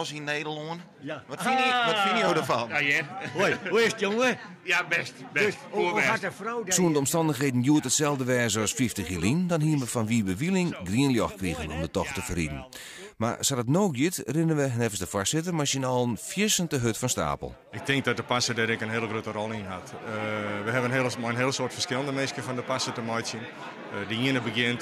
in Nederland. Ja. Wat vind je, wat vind je ah. ervan? Ja, je. Hoi, hoe is het jongen? Ja, best, best. Dus, hoe, gaat de vrouw Zo'n omstandigheden duurt hetzelfde weer als 50 Jelien, dan hier van Wiebe Wieling Greenjoch kregen om de tocht te verrieden. Maar Saradnogiet Rennen we nevens de voorzitter, maar zien al een viersen hut van stapel. Ik denk dat de passer daar een hele grote rol in had. Eh, we hebben een heel een hele soort verschillende mensen van de passer te maken. Uh, de ene begint,